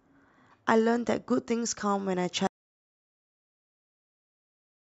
I learnt that good things come when I challenge end